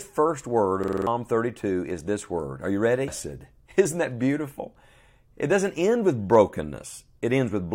first word Psalm 32 is this word. Are you ready? blessed. Isn't that beautiful? It doesn't end with brokenness, it ends with